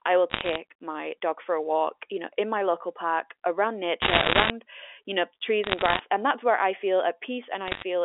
I will take my dog for a walk, you know, in my local park, around nature, around, you know, trees and grass. And that's where I feel at peace and I feel